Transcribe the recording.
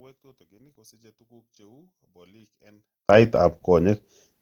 tutigin, kosiche tuguk cheu bolik en tait ab konyek